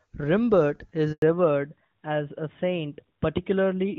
Rimbert is revered as a saint particularly